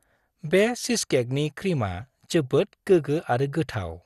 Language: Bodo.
बे चीजकेकनि क्रिमआ जोबोद गोगो आरो गोथाव।